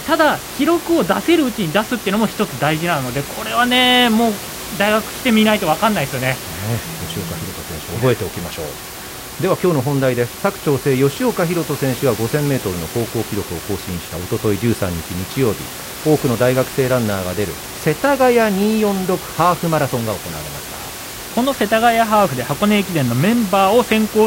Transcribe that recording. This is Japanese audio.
ただ、記録を出せるうちに出すっていうのも一つ大事なので、これはね、もう大学来てみないと分かんないですよねね吉岡弘人選手、覚えておきましょう。では今日の本題です。佐久長聖、吉岡弘人選手は5000メートルの高校記録を更新したおととい13日日曜日、多くの大学生ランナーが出る世田谷246ハーフマラソンが行われました。この世田谷ハーフで箱根駅伝のメンバーを選考